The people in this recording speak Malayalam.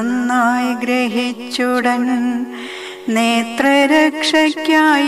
നന്നായി ഗ്രഹിച്ചുടൻ നേത്രരക്ഷയ്ക്കായി